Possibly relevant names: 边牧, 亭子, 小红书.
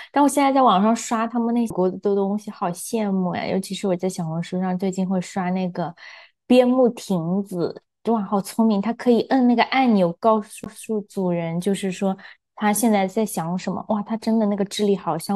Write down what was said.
但我现在在网上刷他们那狗的东西，好羡慕呀！尤其是我在小红书上最近会刷那个边牧亭子，哇，好聪明！他可以摁那个按钮，告诉主人，就是说他现在在想什么。哇，他真的那个智力好像